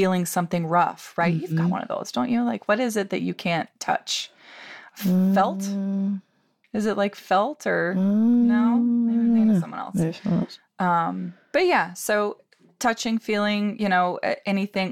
something rough, right? Mm-hmm. You've got mm-hmm. one of those, don't you? Like, what is it that you can't touch? Mm. Felt? Is it like felt or mm. no? Maybe of mm. someone else. else. Um, but yeah, so touching, feeling, you know, anything